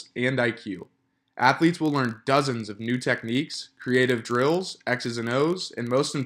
and IQ. Athletes will learn dozens of new techniques, creative drills, X's and O's, and most